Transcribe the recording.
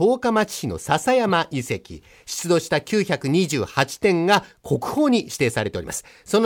十日町市の笹山遺跡。出土した928点が国宝に指定されております。その